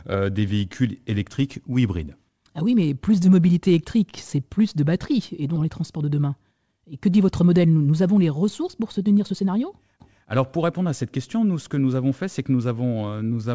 des véhicules électriques ou hybrides. Ah oui, mais plus de mobilité électrique, c'est plus de batteries et donc dans les transports de demain. Et que dit votre modèle nous, avons les ressources pour soutenir ce scénario alors pour répondre à cette question, nous ce que nous avons fait, c'est que nous avons euh, nous